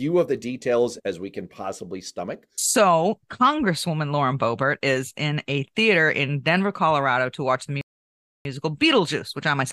few of the details as we can possibly stomach? So, Congresswoman Lauren Boebert is in a theater in Denver, Colorado to watch the musical Beetlejuice, which I myself